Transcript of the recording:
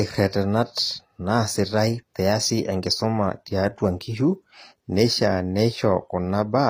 retenat naasitae peeasi enkisuma tiatua nkihu neishaa neisho kuna baa